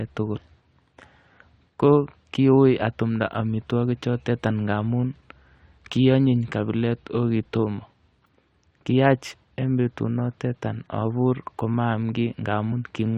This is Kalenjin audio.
kokiuy atumda amitwakik choton ngamun kionyin kabilet kiyach en betunoton abur komayam kii ako